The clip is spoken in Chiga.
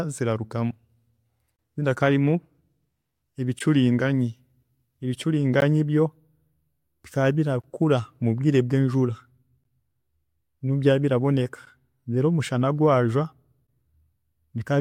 zirarugamu, ezindi hakaba harimu ebicuriinganyi, ebicuriinganyi byo bikaba birakura mubwiire bwenjura, niho byabaire biraboneka reero omushana gwaajwa bikaba